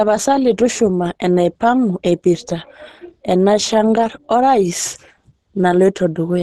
tapasali tushuma inaipang'u eipirta enchangar orais naloito dukuya